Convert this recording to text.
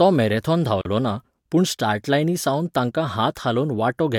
तो मॅरेथॉन धांवलो ना, पूण स्टार्ट लायनी सावन तांकां हात हालोवन वांटो